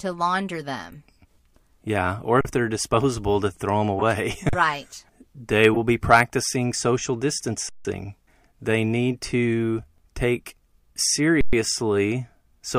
to launder them. Yeah, or if they're disposable to throw them away. right. They will be practicing social distancing. They need to take seriously